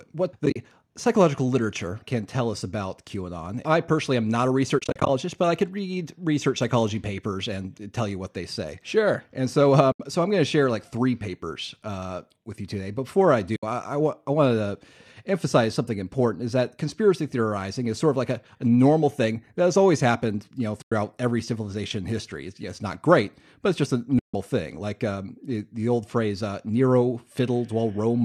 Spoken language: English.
it. What the psychological literature can tell us about QAnon. I personally am not a research psychologist, but I could read research psychology papers and tell you what they say. Sure. And so, um, so I'm going to share like three papers uh, with you today. Before I do, I, I, wa- I wanted to emphasize something important is that conspiracy theorizing is sort of like a, a normal thing that has always happened, you know, throughout every civilization history. It's, it's not great, but it's just a normal thing. Like um, the, the, old phrase, uh, Nero fiddled while Rome